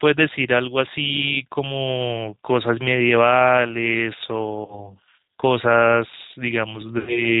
puedes decir algo así como cosas medievales o cosas, digamos, de